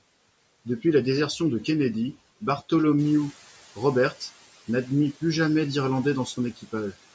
Depuis la désertion de Kennedy, Bartholomew Roberts n'admit plus jamais d'irlandais dans son équipage.